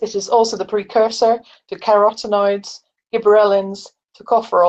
it is also the precursor to carotenoids, gibberellins, tocopherols,